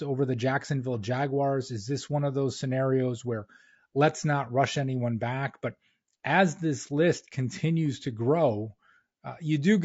over the Jacksonville Jaguars? Is this one of those scenarios where let's not rush anyone back? But as this list continues to grow, uh, you do